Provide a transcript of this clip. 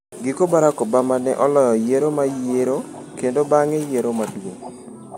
Giko, Barack Obama ne oloyo yiero mar yiero kendo bang'e yiero maduong'.